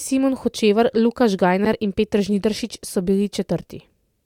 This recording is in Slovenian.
Simon Hočevar, Luka Žganjar in Peter Žnidaršič so bili četrti.